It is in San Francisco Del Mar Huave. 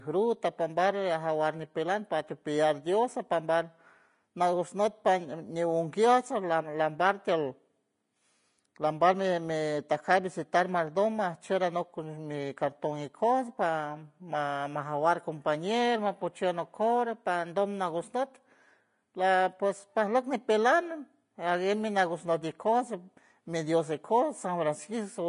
fruta pambar ajawar ñipelan parti piyac dios ajpambar nagush nut pa na nagushniet la- lambar lambar tiel lambar mi tajca visitar mardoma ajchier anop mi carton ikojts pa ma- majawar compañero apotchue anok cor tandom nagush nüt lapos pajlock ñipelan ajgue mi nagush nüt ikojts mi dios ikojts san francisco